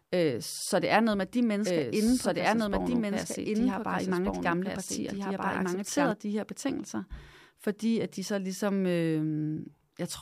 Øh, så det er noget med, at de mennesker inde på Christiansborg nu, kan jeg se, de har bare i mange af de gamle partier, de har bare accepteret de her betingelser, fordi at de så ligesom, øh, jeg tror,